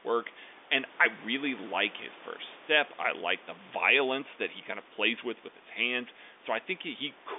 work and I really like his first step. I like the violence that he kind of plays with with his hands. So I think he,